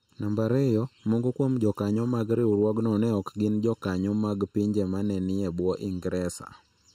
2. Moko kuom jokanyo mag riwruogno ne ok gin jokanyo mag pinje ma ne nie bwo Ingresa.